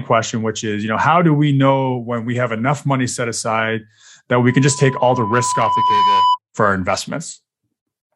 question, which is, you know, how do we know when we have enough money set aside that we can just take all the risk off the table for our investments?